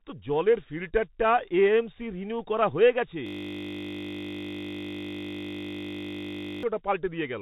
তো জলের ফিল্টারটার এ.এম.সি রিনিউ করা হয়ে গেছে, ওটা পাল্টে দিয়ে গেলো